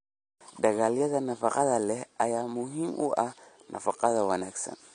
Dalagyada nafaqada leh ayaa muhiim u ah nafaqada wanaagsan.